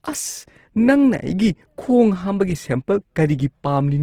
ꯑꯁ꯫ ꯅꯪꯅ ꯑꯩꯒꯤ ꯈꯣꯡ ꯍꯥꯝꯕꯒꯤ ꯁꯦꯝꯄꯜ ꯀꯔꯤꯒꯤ ꯄꯥꯝꯂꯤꯅꯣ?